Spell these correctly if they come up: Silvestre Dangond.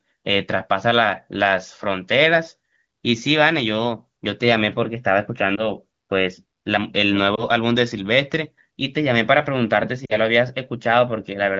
eh, traspasa la- las fronteras. Y sí, Vane, yo, yo te llamé porque estaba escuchando pues la- el nuevo álbum de Silvestre y te llamé para preguntarte si lo habías escuchado porque la verdad